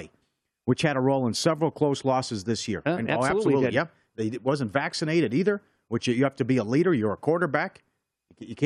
which had a role in several close losses this year. Uh, and, absolutely. Oh, absolutely. Yep. They wasn't vaccinated either, which you have to be a leader. You're a quarterback. You